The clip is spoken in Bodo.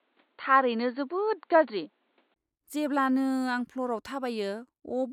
थारैनो जोबोद गाज्रि, जेब्लानो आं फ्ल'रआव थाबायो